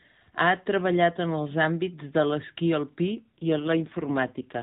Ha treballat en els àmbits de l'esquí alpí i en la informàtica.